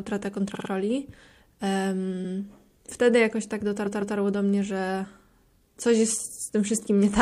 utrata kontroli, um, wtedy jakoś tak dotarło do mnie, że coś jest z tym wszystkim nie tak